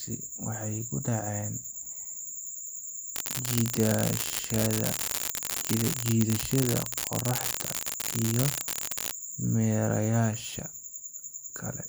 waxay ku dhaceen jiidashada qorraxda iyo meerayaasha kale.